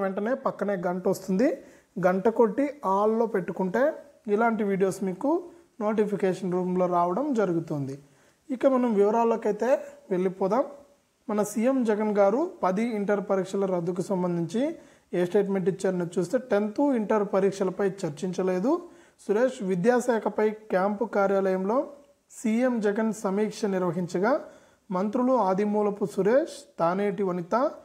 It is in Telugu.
వెంటనే పక్కనే గంట వస్తుంది గంట కొట్టి ఆల్లో పెట్టుకుంటే ఇలాంటి వీడియోస్ మీకు నోటిఫికేషన్ రూమ్లో రావడం జరుగుతుంది ఇక మనం వివరాల్లోకైతే వెళ్ళిపోదాం మన సీఎం జగన్ గారు పది ఇంటర్ పరీక్షల రద్దుకు సంబంధించి ఏ స్టేట్మెంట్ ఇచ్చారని చూస్తే టెన్త్ ఇంటర్ పరీక్షలపై చర్చించలేదు సురేష్ విద్యాశాఖపై క్యాంపు కార్యాలయంలో సీఎం జగన్ సమీక్ష నిర్వహించగా మంత్రులు ఆదిమూలపు సురేష్ తానేటి వనిత